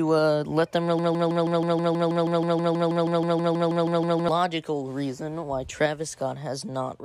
to, uh, let them release logical reason why Travis Scott has not